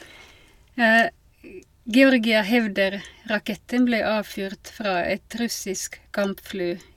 Georgia hevder raketten ble avfyrt fra et russisk kampfly